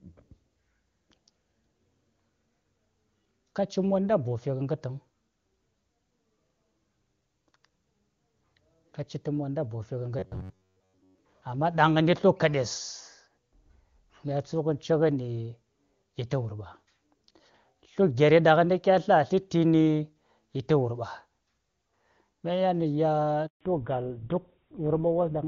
kaci tə monda bawo fi ngə gə tən, kaci ta monda bawo fi ngə kətəŋ amma ɗaŋni tlu kaɗes mya su ngən ci ngəni yi tə wurɓa tlu geri ɗaŋni kya tlə tə a sə təni yi tə wurɓa, mya yel gya tlu gal duk wurɓa wos ɗan